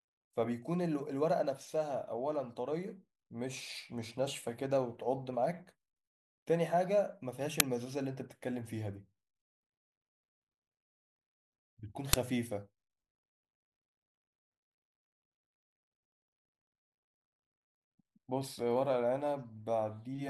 فبيكون ال- الورقة نفسها أولا طرية مش مش ناشفة كده وتعض معاك تاني حاجة ما فيهاش المزازة اللي انت بتتكلم فيها دي بتكون خفيفة بص ورق العنب بعديها